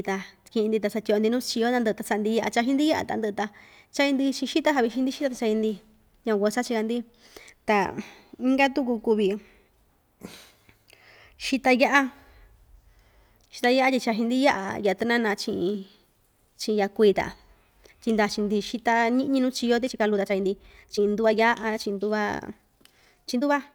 ta tyiꞌi‑ndi ta satyiꞌyo‑ndi nuu chio ta ndɨꞌɨ ta saꞌa‑ndi yaꞌa chaxin‑ndi yaꞌa ta ndɨꞌɨ ta chai‑ndi chiꞌi xita savixin‑ndi xita cha chai‑ndi yukuan kuu cha chachika‑ndi ta inka tuku kuuvi xita yaꞌa xita yaꞌa tyi chaxin‑ndi yaꞌa yaꞌa tɨnana chiꞌin chiꞌin yaꞌakui ta tyindachi‑ndi xita ñiꞌñi nuu chio tichi kalu ta chai‑ndi chiꞌin nduva yaꞌa chiꞌin nduva chiꞌin nduva